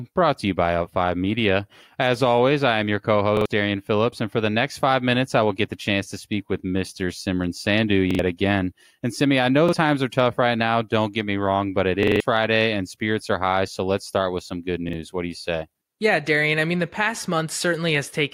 brought to you by Up 5 Media. As always, I am your co host, Darian Phillips, and for the next five minutes, I will get the chance to speak with Mr. Simran Sandhu yet again. And Simi, I know times are tough right now, don't get me wrong, but it is Friday and spirits are high, so let's start with some good news. What do you say? Yeah, Darian. I mean, the past month certainly has taken